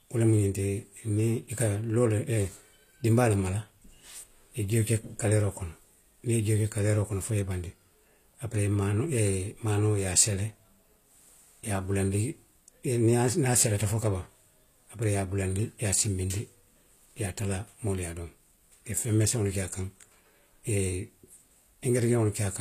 wo le mu ňinti, niŋ, i ka, loo le la, i ka dinbaa le mala. I ye jio ke kaleeroo kono. Niŋ i ye jio ke kaleeroo kono fo i ye i bandi. aperee, i ye, maanoo i ye a sele, i ye a bulandi, niŋ a seleta fo ka baŋ, aperee i ye a bulandi, i ye a sinbindi, i ye a talaa, moolu ye a domo. i ye feŋ meseŋolu ke a kaŋ. i ye engerejeŋolu ke a kaŋ